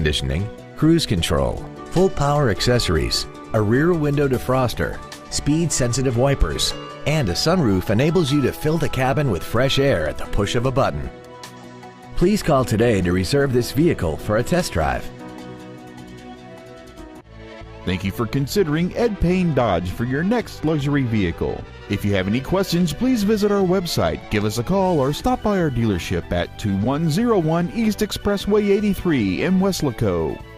conditioning, cruise control, full power accessories, a rear window defroster, speed-sensitive wipers, and a sunroof enables you to fill the cabin with fresh air at the push of a button. Please call today to reserve this vehicle for a test drive. Thank you for considering Ed Payne Dodge for your next luxury vehicle. If you have any questions, please visit our website, give us a call, or stop by our dealership at 2101 East Expressway 83 in Weslaco.